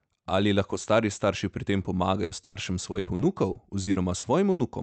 Ali lahko stari starši pri tem pomagajo staršem svojih vnukov oziroma svojim vnukom?